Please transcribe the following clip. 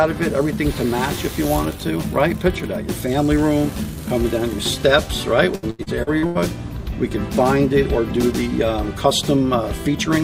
of it, everything to match if you wanted to, right? Picture that, your family room, coming down your steps, right, with a nice area rug. We can bind it or do the um, custom uh, featuring